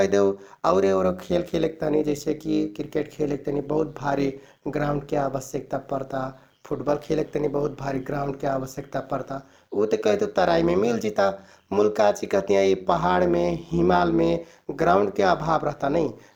कैहदेउ औरे उरे खेल खेलेक तहनि जैसेकि क्रिकेट खेलेक तहनि बहुतभारि ग्राउण्डके आवश्यकता परता । फुटबल खेलेक तहनि बहुत भारि ग्राउण्डके आवश्यकता परता । उ ते कैहदेउ तराइमे मिलजिता मुल काचिकहतियाँ यि पहाडमे, हिमालमे ग्राउण्डके अभाव रहता नै ।